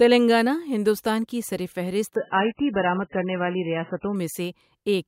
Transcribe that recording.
تلنگانہ ہندوستان کی سرفہرست I T برآمد کرنے والی ریاستوں میں سے ایک